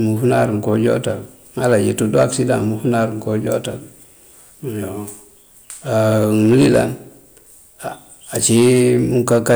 mufënáar këko ujooţal, ŋal ayëţú do akësidan mufënáar këko ujooţal yoo. Á ngëlilan á ací mënka